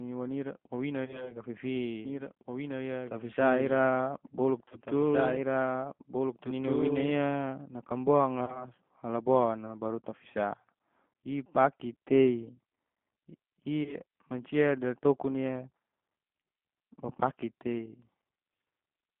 wawinaia gafifin. Tafisa ir boluk tutu nini wawinaia nakambonga falabona baru tafisa ipakitei imancia datokunia kaupaki tei.